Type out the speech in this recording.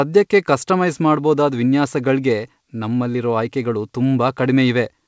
ಸದ್ಯಕ್ಕೆ ಕಸ್ಟಮೈಸ್ ಮಾಡ್ಬೋದಾದ್ ವಿನ್ಯಾಸಗಳ್ಗೆ ನಮ್ಮಲ್ಲಿರೋ ಆಯ್ಕೆಗಳು ತುಂಬಾ ಕಡ್ಮೆ ಇವೆ.